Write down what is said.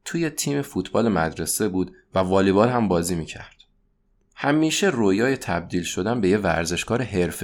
توی تیم فوتبال مدرسه بود و والیبال هم بازی میکرد همیشه رویای تبدیل شدن به یه ورزشکار حرفه‌ای